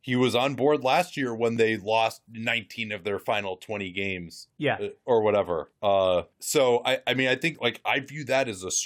He was on board last year when they lost 19 of their final 20 games. Yeah, uh, or whatever. Uh, so I I mean I think like I view that as a